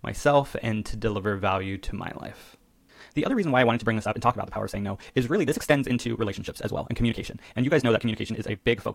myself and to deliver value to my life. The other reason why I wanted to bring this up and talk about the power of saying no is really this extends into relationships as well and communication. And you guys know that communication is a big focus